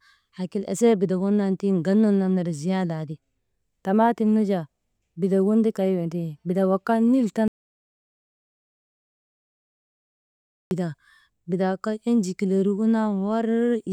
lakin esee bitagin nan gan nun nan ner ziyaadaa ti, tamaatim nu jaa bitagin ti kay windrii, bitak wak kaa nil tiitan, bitak wak kaa enjii kileerik gin nan hor